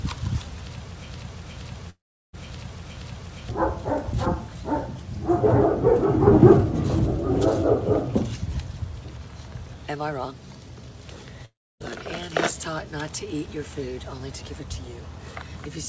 Am I wrong? Raglan, Anne has taught not to eat your food, only to give it to you. If you